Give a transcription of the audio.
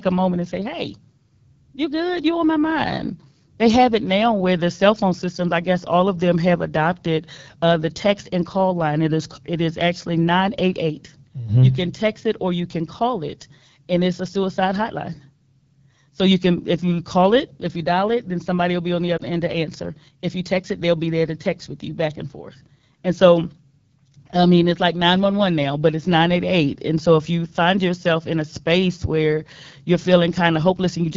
a moment and say, hey, you good? You on my mind they have it now where the cell phone systems, I guess all of them have adopted uh, the text and call line. It is it is actually 988. Mm-hmm. You can text it or you can call it, and it's a suicide hotline. So you can if you call it, if you dial it, then somebody will be on the other end to answer. If you text it, they'll be there to text with you back and forth. And so I mean, it's like 911 now, but it's 988. And so if you find yourself in a space where you're feeling kind of hopeless and you